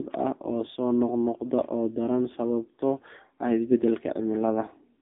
ah oo soo noqnoqda oo daran sababtoo ah isbeddelka cimilada.